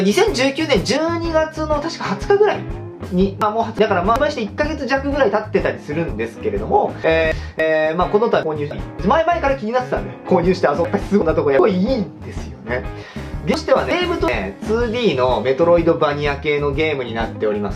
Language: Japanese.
2019年12月の確か20日ぐらいにだからまあもう発売して1ヶ月弱ぐらい経ってたりするんですけれども、えー、まあ、この度購入して前々から気になってたんで購入して遊んだとこやっぱりすごいいいんですよねゲームとしてはね 2D のメトロイドバニア系のゲームになっております